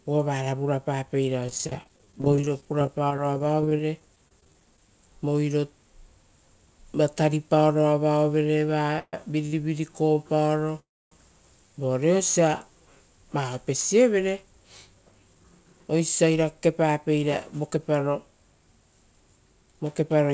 Uva vara vurapapeira osia voiro purapaoro avaovere, voirova taripaoro avaovere vava virivirikopaoro, vore asia va opesievere. Osio osia oira kekepapeira, vokeparoia